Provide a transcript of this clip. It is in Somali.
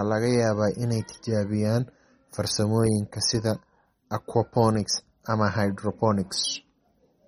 laga yaabaa inay tijaabiyaan farsamooyinka sida aquaponics ama hydroponics.